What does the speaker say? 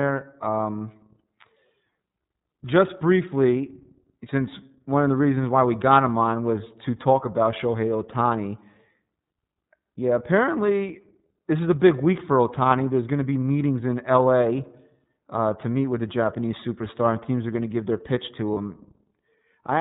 here. Um, just briefly, since one of the reasons why we got him on was to talk about Shohei Ohtani. Yeah, apparently this is a big week for Ohtani. There's going to be meetings in LA uh, to meet with the Japanese superstar, and teams are going to give their pitch to him. I